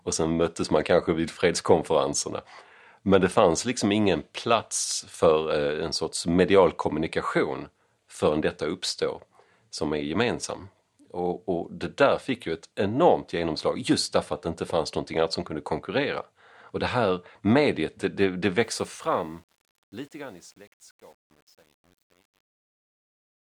och sen möttes man kanske vid fredskonferenserna. Men det fanns liksom ingen plats för eh, en sorts medial kommunikation förrän detta uppstår som är gemensam. Och, och, det där fick ju ett enormt genomslag just därför att det inte fanns någonting annat som kunde konkurrera. Och det här mediet, det, det, det växer fram lite grann i släktskap med, säg, museerna